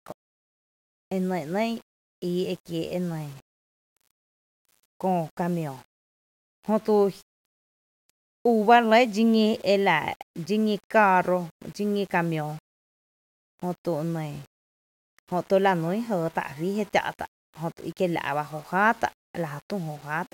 kö’ e nɇ nɇɇ’ íi e kiee’ e nɇ köö camión jötu ubá re lé dxiñí ela dxíñí caarro dxí ñí camión jötu e nɇ jötu la nún jɇɇ fí jé tⱥ’ tá’ jö i kiela’ bá jóo jáa tá’ lajy tü jóoó jáa